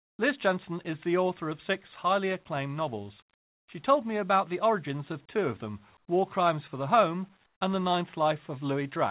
Liz Jensen is the author of six highly acclaimed novels. She told me about the origins of two of them War Crimes for the Home and The Ninth Life of Louis